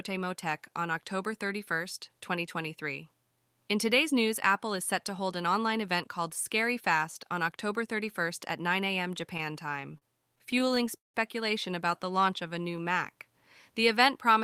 Totemo Tech on October 31st, 2023. In today's news, Apple is set to hold an online event called Scary Fast on October 31st at 9 a.m. Japan time, fueling speculation about the launch of a new Mac. The event